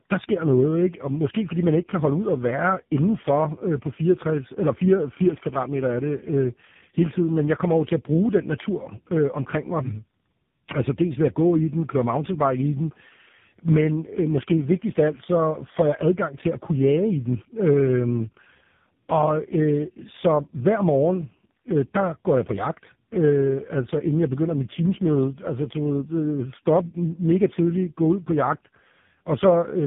der sker noget, ikke? Og måske fordi man ikke kan holde ud og være indenfor øh, på 64, eller 84 kvadratmeter er det øh, hele tiden, men jeg kommer over til at bruge den natur øh, omkring mig. Mm-hmm. Altså dels ved at gå i den, køre mountainbike i den, men øh, måske vigtigst af alt, så får jeg adgang til at kunne jage i den. Øh, og øh, så hver morgen, øh, der går jeg på jagt øh, altså inden jeg begynder mit teamsmøde, altså du ved, øh, stop mega tidligt, gå ud på jagt, og så øh,